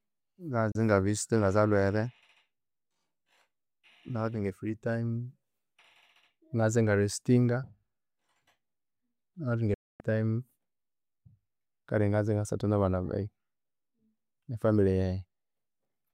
nganza ingavisitinga abalhwere namahavinga efree time nganza ingarestinga, namahavinga time kale nganza ingasatha nabana bayi nefamily yayi